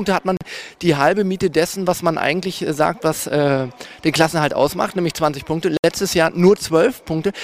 Punkte, hat man die halbe Miete dessen, was man eigentlich äh, sagt, was äh, den Klassenhalt ausmacht, nämlich 20 Punkte. Letztes Jahr nur 12 Punkte.